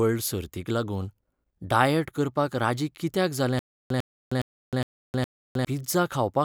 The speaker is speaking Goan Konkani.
वर्ल्ड सर्तीक लागून डायट करपाक राजी कित्याक जालें पिझ्झा खावपाक